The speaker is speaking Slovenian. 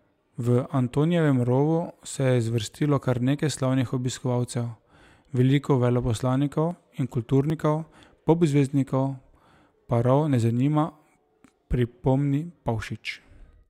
V Antonijevem rovu se je zvrstilo kar nekaj slavnih obiskovalcev, veliko veleposlanikov in kulturnikov, pop zvezdnikov pa rov ne zanima, pripomni Pavšič.